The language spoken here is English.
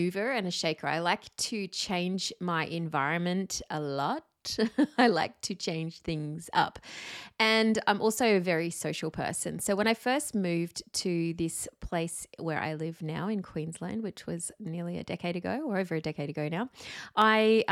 mover and a shaker. I like to change my environment a lot. I like to change things up. And I'm also a very social person. So when I first moved to this place where I live now in Queensland, which was nearly a decade ago or over a decade ago now, I